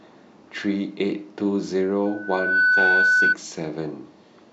three eight two Zero one four six seven